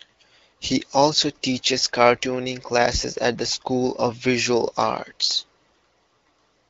He also teaches cartooning classes at the School of Visual Arts.